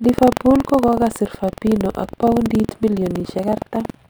Liverpool kokasir Fabinho ak poundit millinishek 40.